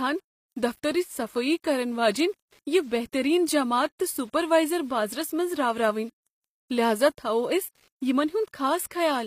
دفترٕچ صفٲیی کرن واجیٚنۍ یہ بہتٔریٖن جماعت تہٕ سپروایزر بازرس منٛز راوراوٕنۍ۔ لہاذا تھاوو أسۍ یمن ہنٛد خاص خیال۔